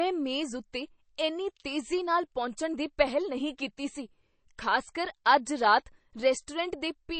ਮੈਂ ਮੇਜ਼ ਉੱਤੇ ਇੰਨੀ ਤੇਜ਼ੀ ਨਾਲ ਪਹੁੰਚਣ ਦੀ ਪਹਿਲ ਨਹੀਂ ਕੀਤੀ ਸੀ, ਖ਼ਾਸਕਰ ਅੱਜ ਰਾਤ ਰੈਸਟੋਰੈਂਟ ਦੇ ਭੀੜ